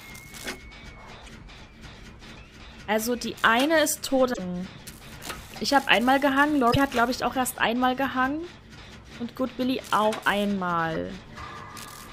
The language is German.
Also die eine ist tot Haken. Ich habe einmal gehangen. Lori hat, glaube ich, auch erst einmal gehangen. Und Good Billy auch einmal.